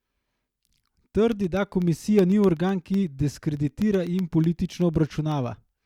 Trdi, da komisija ni organ, ki diskreditira in politično obračunava.